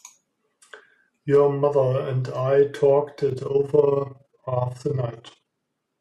Your mother and I talked it over half the night.